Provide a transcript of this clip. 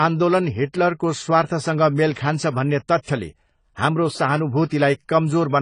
आन्दोलन हिटलरको स्वार्थसँग मेल खान्छ भन्ने तथ्यले हाम्रो सहानुभूतिलाई कमजोर